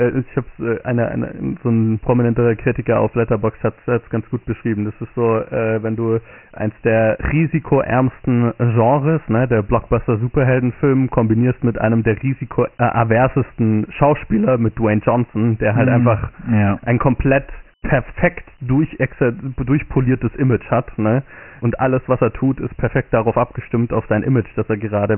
äh, ich habe es äh, eine, eine, so ein prominenter Kritiker auf Letterbox hat es ganz gut beschrieben. Das ist so, äh, wenn du eins der risikoärmsten Genres, ne, der Blockbuster-Superheldenfilm kombinierst mit einem der risikoaversesten Schauspieler, mit Dwayne Johnson, der halt mhm. einfach ja. ein komplett perfekt durchpoliertes Image hat, ne? Und alles, was er tut, ist perfekt darauf abgestimmt, auf sein Image, das er gerade